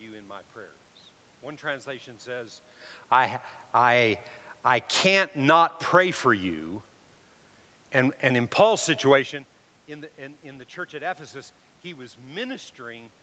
you in my prayers. One translation says, I, I, I can't not pray for you and, and in Paul's situation, in the, in, in the church at Ephesus, he was ministering